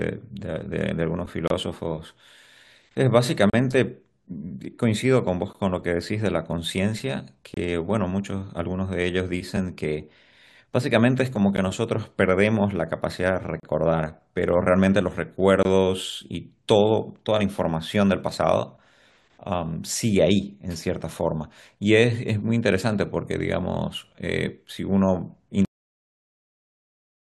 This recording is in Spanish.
de, de- de- de algunos filósofos, es básicamente mm, coincido con vos con lo que decís de la conciencia, que bueno, muchos, algunos de ellos dicen que básicamente es como que nosotros perdemos la capacidad de recordar, pero realmente los recuerdos y todo, toda la información del pasado am, sigue ahí en cierta forma. Y es, es muy interesante porque, digamos, eh, si uno intenta